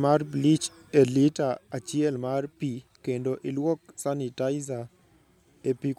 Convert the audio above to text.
mar bleach e lita achiel mar pi, kendo ilwok sanitizer e pi